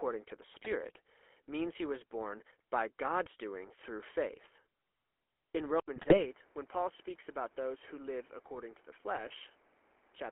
according to the Spirit means he was born by God's doing through faith. In Romans 8, when Paul speaks about those who live according to the flesh, chapter